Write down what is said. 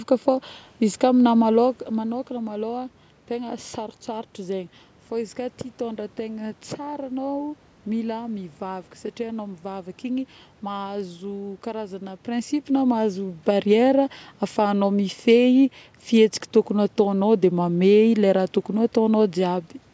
,fô izy ka amina malôha magnôkagna malôha, tegna sarotsarotra zegny fô izy ka tia tondra tegna tsara agnao mila mivavaka satria agnao mivavaka igny mahazo karazagna principe, na karazagna barrière afahagnao mifehy ny fihetsiky tokogny ataognao de mamehy ilay raha tokony ataognao jiaby